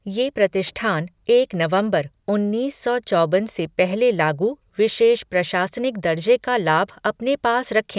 ये प्रतिष्ठान एक नवंबर, उन्नीस सौ चौबन से पहले लागू विशेष प्रशासनिक दर्जे का लाभ अपने पास